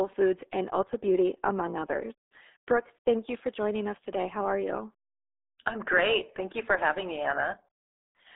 Foods, and Ulta Beauty, among others. Brooke, thank you for joining us today. How are you? I'm great. Thank you for having me, Anna.